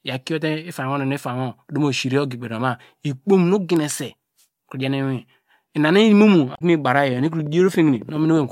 iyakie te ifainy wor ifany wor dumo sire odi kpei ikpom nu oginese idiande mu iwini ina nu imomor mi barayor inun ikro der ofiye hine nu ominowei